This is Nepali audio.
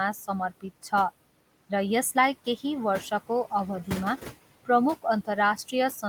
समर्पित छ र यसलाई केही वर्षको अवधिमा प्रमुख अन्तर्राष्ट्रिय